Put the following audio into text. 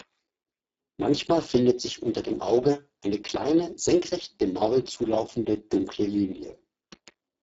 Manchmal findet sich unter dem Auge eine kleine, senkrecht dem Maul zulaufende dunkle Linie.